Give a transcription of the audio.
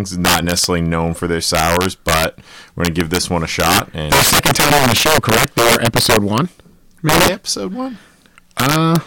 Not necessarily known for their sours, but we're gonna give this one a shot. And... Their second time on the show, correct? They were episode one, maybe episode one. Uh,